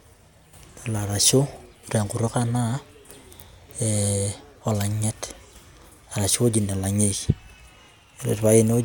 walk arashu tenkutuk aang na olanget arashu ewoi nalangieki